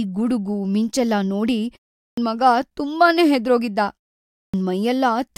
ಗುಡ್ಗು, ಮಿಂಚೆಲ್ಲ ನೋಡಿ ಮಗ ತುಂಬಾನೇ ಹೆದ್ರೋಗಿದ್ದ, ಅವ್ನ್‌ ಮೈಯೆಲ್ಲ